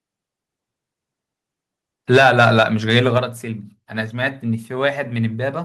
لا لا لا مش جاي لغرض سلمي انا سمعت ان في واحد من امبابة